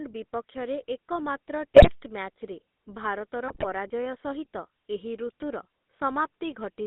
ବିପକ୍ଷରେ ଏକମାତ୍ର ଟେଷ୍ଟ ମ୍ୟାଚ୍‌ରେ ଭାରତର ପରାଜୟ ସହିତ ଏହି ଋତୁର ସମାପ୍ତି ଘଟିଲା